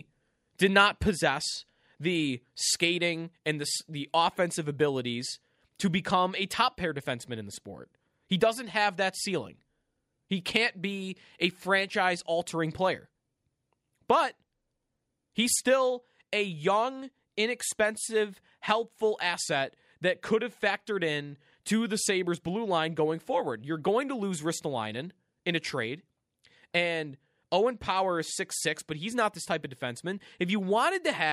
did not possess the skating and the the offensive abilities to become a top pair defenseman in the sport. He doesn't have that ceiling. He can't be a franchise altering player. But he's still a young, inexpensive, helpful asset that could have factored in to the Sabres blue line going forward. You're going to lose Ristolainen in a trade. And Owen Power is six six, but he's not this type of defenseman. If you wanted to have